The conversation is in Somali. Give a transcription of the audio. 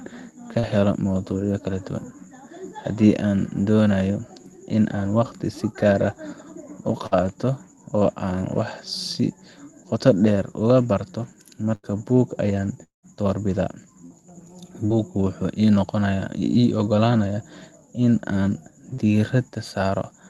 ka helo mowduucyo kala duwan. Haddii aan doonayo in aan waqti si gaar ah u qaato oo aan wax si qoto dheer uga barto, markaa buug ayaan doorbidaa. Buuggu wuxuu ii ogolaanayaa in aan diiradda saaro,